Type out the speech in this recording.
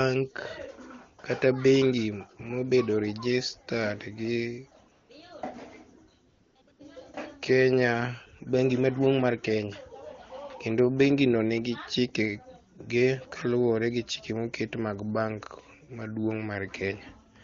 bank kata bengi mobedo registered gi Kenya, bengi maduong' mar Kenya. kendo bengi no nigi chikege kaluore gi chike moket mag bank maduong' mar Kenya.